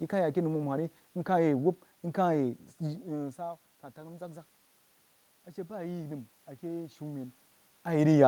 yagha